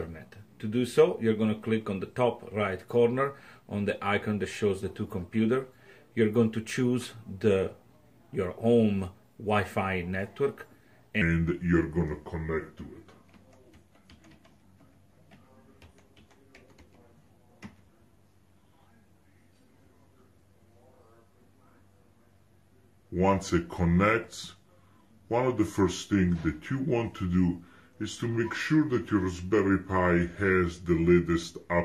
internet. To do so, you're going to click on the top right corner on the icon that shows the two computer. You're going to choose the your home Wi-Fi network and you're going to connect to it. Once it connects, one of the first things that you want to do is to make sure that your Raspberry Pi has the latest